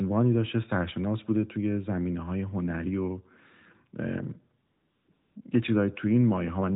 عنوانی داشته سرشناس بوده توی زمینه های هنری و یه چیزایی تو این مایه ها من